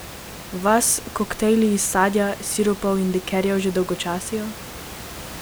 Vas koktajli iz sadja, sirupov in likerjev že dolgočasijo?